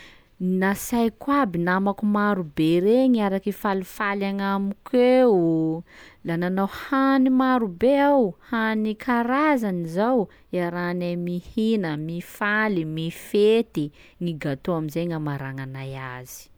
nasaiko aby namako marobe regny hiaraka hifalifaly agn'amiko eo, la nanao hany marobe aho, hany karazany zao iarahanay mihina, mifaly, mifety, ny gâteau am'izay gny amaragnanay azy.